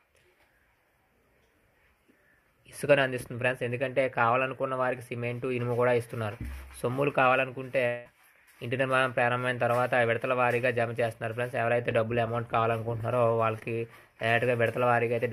ఇసుకను అందిస్తుంది ఫ్రెండ్స్ ఎందుకంటే కావాలనుకున్న వారికి సిమెంటు ఇనుము కూడా ఇస్తున్నారు సొమ్ములు కావాలనుకుంటే ఇంటి నిర్మాణం ప్రారంభమైన తర్వాత విడతల వారీగా జమ చేస్తున్నారు ఫ్రెండ్స్ ఎవరైతే డబ్బులు అమౌంట్ కావాలనుకుంటున్నారో వాళ్ళకి డైరెక్ట్గా విడతల వారీగా అయితే